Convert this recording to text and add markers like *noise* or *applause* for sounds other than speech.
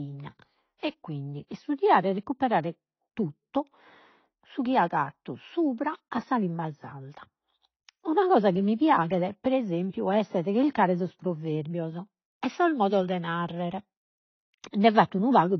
e quindi istudiare e recuperare *hesitation* su chi agatto subra a sa limba sarda. Una cosa chi mi piaghet pre esempiu est de chircare sos proverbios, e sos modos de narrere. *noise* Nde fatto unu pagu